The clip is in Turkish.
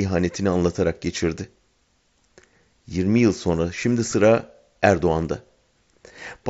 ihanetini anlatarak geçirdi. 20 yıl sonra şimdi sıra Erdoğan'da.